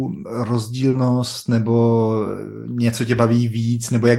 rozdílnost nebo něco tě baví víc, nebo jak,